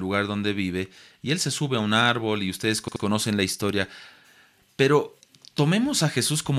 lugar donde vive y él se sube a un árbol y ustedes conocen la historia. Pero tomemos a Jesús como